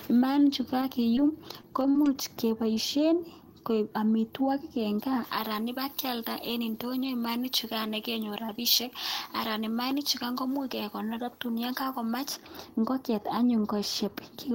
Mayainik chekakiyum komuch kepoishen koek amitwokik eng gaa anan ipkealda eng indonyo mayainik chu kan kenyor rapishek anan mayainik chukan komuch kekonor kotuun kakomech anyun ingokiet koshep